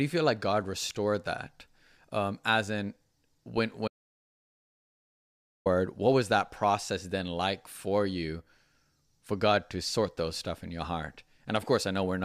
do you feel like God restored that? Um, as in, when Lord, what was that process then like for you, for God to sort those stuff in your heart? And of course, I know we're